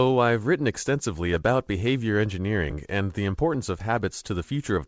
Though I've written extensively about behavior engineering and the importance of habits to the future of